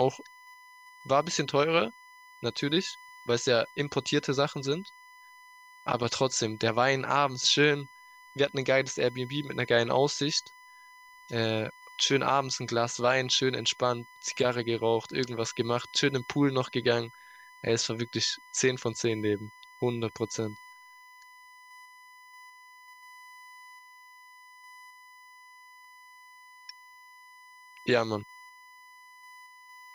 auch, war ein bisschen teurer, natürlich, weil es ja importierte Sachen sind. Aber trotzdem, der Wein abends schön. Wir hatten ein geiles Airbnb mit einer geilen Aussicht. Äh, schön abends ein Glas Wein, schön entspannt, Zigarre geraucht, irgendwas gemacht, schön im Pool noch gegangen. Ey, es war wirklich 10 von 10 Leben. hundert Prozent. Ja, Mann.